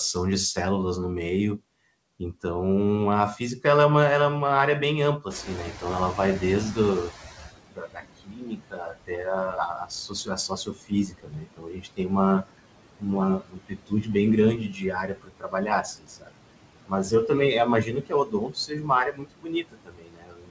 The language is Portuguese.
de células no meio. Então, a física ela é uma, ela é uma área bem ampla, assim, né? Então, ela vai desde o, da, da química até a, a, socio, a sociofísica, né? Então, a gente tem uma, uma amplitude bem grande de área para trabalhar, assim, sabe? Mas eu também eu imagino que a odonto seja uma área muito bonita também, né? Eu não sei